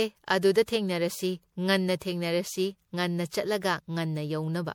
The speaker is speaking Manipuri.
ꯑꯗꯨꯗ ꯊꯦꯡꯅꯔꯁꯤ, ꯉꯟꯅ ꯊꯦꯡꯅꯔꯁꯤ, ꯉꯟꯅ ꯆꯠꯂꯒ ꯉꯟꯅ ꯌꯧꯅꯕ꯫